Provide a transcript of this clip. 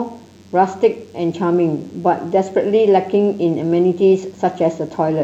rustic and charming but desperately lacking in amenities such as a toilet